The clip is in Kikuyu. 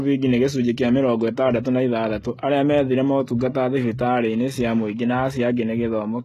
mũthingi nĩ gĩcunjĩ kĩa mĩrongo ĩtandatũ na ithathatũ arĩa methire motungata thibitarĩ inĩ cia mũingĩ na acĩo angĩ nĩ a gĩthomo